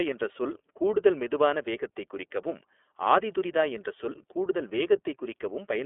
என்ற சொல் கூடுதல் மெதுவான வேகத்தை குறிக்கவும், ஆதி துரிதா என்ற சொல் கூடுதல் வேகத்தை குறிக்கவும்